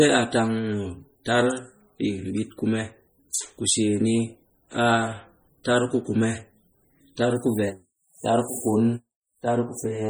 a tang mu tar ɗikin ɓit kume. Ku shee ni a tar ku kume, tar ku vel, tar ku kun, tar ku feer,